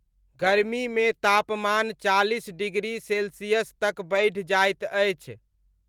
गर्मीमे तापमान चालिस डिग्री सेल्सियस तक बढ़ि जाइत अछि।